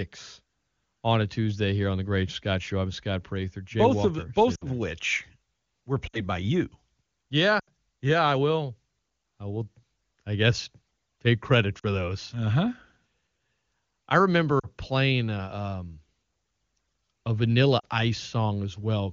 on a Tuesday here on the Great Scott Show. I'm Scott Prather. Jay both Walker, of both of there. which were played by you. Yeah, yeah, I will. I will. I guess take credit for those. Uh huh. I remember playing. Uh, um, a Vanilla Ice song as well